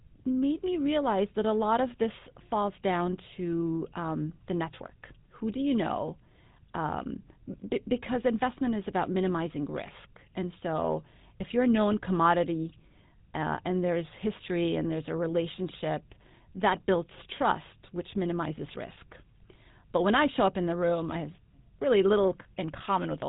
made me realize that a lot of this falls down to um, the network. Who do you know? um, b- because investment is about minimizing risk. And so if you're a known commodity uh, and there's history and there's a relationship, that builds trust, which minimizes risk. But when I show up in the room, I have really little in common with a